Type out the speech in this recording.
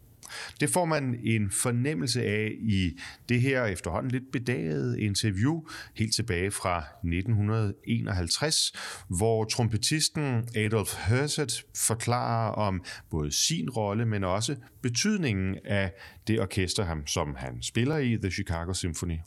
Det får man en fornemmelse af i det her efterhånden lidt bedagede interview, helt tilbage fra 1951, hvor trompetisten Adolf Herzert forklarer om både sin rolle, men også betydningen af det orkester, som han spiller i, The Chicago Symphony